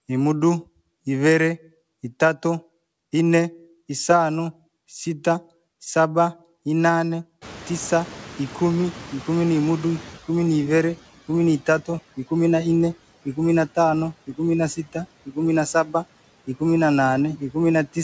Imudu, iviri, itatu, inne, isano, sita, saba, inane, tisa, ikumi, ikumi ni imudu, ikumi ni iviri, ikumi ni itatu, ikumu na inne, ikumi na tano, ikumi na sita, ikumi na saba, ikumi na nane, ikumi na